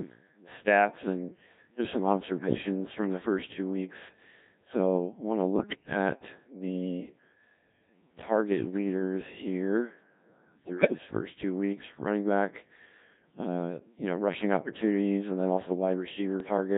stats and just some observations from the first two weeks. So I want to look at the target leaders here through this first two weeks. Running back uh, you know, rushing opportunities and then also wide receiver targets.